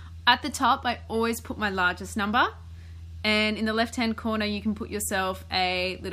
At the top, I always put my largest number. And in the left-hand corner, you can put yourself a